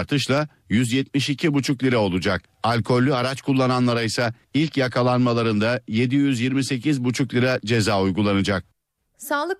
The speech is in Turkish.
artışla 172,5 lira olacak. Alkollü araç kullananlara ise ilk yakalanmalarında 728,5 lira ceza uygulanacak. Sağlık